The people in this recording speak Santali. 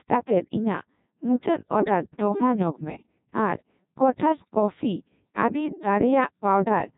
ᱠᱟᱛᱮᱫ ᱤᱧᱟᱜ ᱢᱩᱪᱟᱹᱰ ᱚᱰᱟᱨ ᱫᱚᱲᱦᱟ ᱧᱚᱜᱢᱮ ᱟᱨ ᱠᱚᱴᱷᱟᱥ ᱠᱚᱯᱯᱷᱤᱤ ᱟᱹᱰᱤ ᱫᱟᱲᱮᱭᱟᱜ ᱯᱟᱣᱰᱟᱨ